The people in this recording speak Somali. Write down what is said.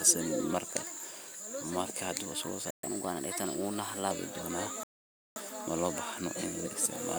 margaay xasusani wuuna halabi donah malo bahnoo ini la isticmaloh